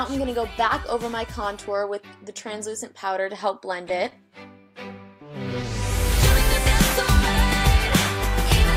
I'm going to go back over my contour with the translucent powder to help blend it.